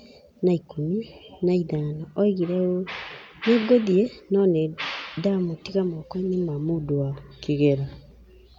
na ikũmi na ithano, oigire ũũ: "Nĩ ngũthiĩ, no nĩ ndamũtiga moko-inĩ ma mũndũ wa kĩgera".